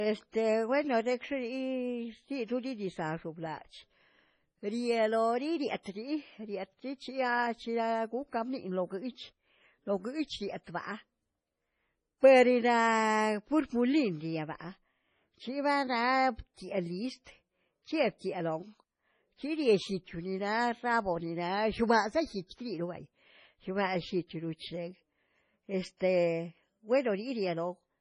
Este bueno dekxeyi xchinoninaza xoblach rielori rietli rietli chiria'a chiriaꞌ gokamiꞌi logyich, logyich yetba'a periraꞌ purpulin diyebaꞌa chibazaꞌa btiꞌe list, chiꞌetialon, chirillitorira xaboninaꞌa shubazayet biliꞌiloꞌ baayii shubazallit churichet este weno ririaꞌaloꞌ